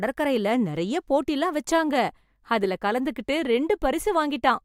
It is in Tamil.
கடற்கரைல நெறைய போட்டிலம் வச்சாங்க. அதுல கலந்துகிட்டு ரெண்டு பரிசு வாங்கிட்டான்.